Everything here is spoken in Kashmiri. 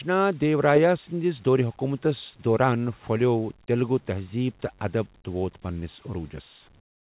دیورایا سنٛدِس دور حکومتس دوران پھۄلیو تیلگو تہزیٖب تہٕ ادب تہٕ ووت پننِس عروجس۔